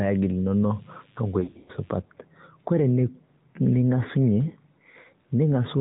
linono te nkoitoi supat. Ore tening'asunye, ningasu